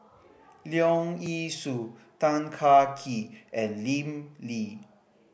Leong Yee Soo Tan Kah Kee and Lim Lee